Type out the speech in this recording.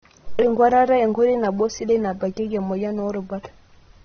Enkuatata; enkoitoi nabo sidai nabakieki emoyian oo rubat.